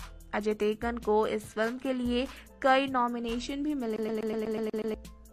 अजय देवगन को इस फिल्म के लिए कई नॉमिनेशन भी मिले